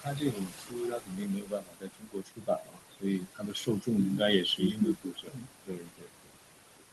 他这种书他肯定没有办法在中国出版嘛，所以他的受众应该也是英文读者。对对对，